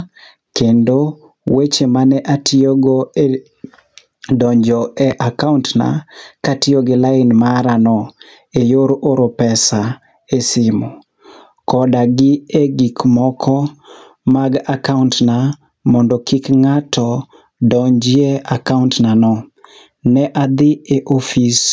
kendo weche mane atiyogo e donjo e akaont na katiyo gi lain marano eyor oro pesa esimu. Koda gi egik moko mag akaont na mondo kik ng'ato donji e akaont na no. Ne adhi e ofis